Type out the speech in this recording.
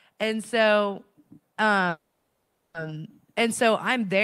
And so, um, and so I'm